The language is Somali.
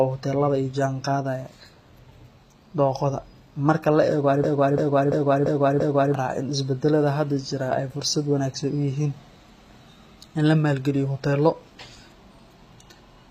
oo hutelaada ee la jihan qadhayan, doqoda waxaa ka ah isbadaladha hada jira waxee si wanagsan u yihin in lamal galiyo hotelo